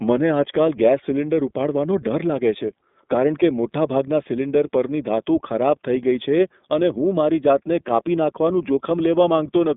મને આજકાલ gas cylinder ઉપાડવાનો ડર લાગે છે કારણ કે મોટાભાગના સિલિન્ડર પરની ધાતુ ખરાબ થઈ ગઈ છે અને હું મારી જાતને કાપી નાખવાનું જોખમ લેવા માંગતો નથી.